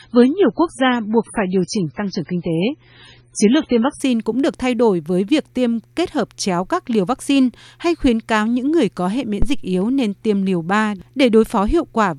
với nhiều quốc gia buộc phải điều chỉnh tăng trưởng kinh tế. Chiến lược tiêm vaccine cũng được thay đổi với việc tiêm kết hợp chéo các liều vaccine hay khuyến cáo những người có hệ miễn dịch yếu nên tiêm liều 3 để đối phó hiệu quả